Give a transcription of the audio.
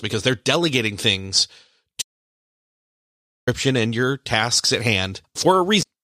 because they're delegating things to description and your tasks at hand for a reason.